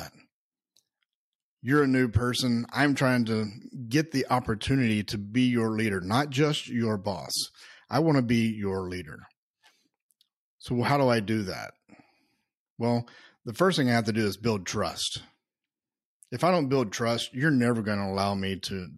You're a new person. I'm trying to get the opportunity to be your leader, not just your boss. I want to be your leader. So, how do I do that? Well, the first thing I have to do is build trust. If I don't build trust, you're never going to allow me to,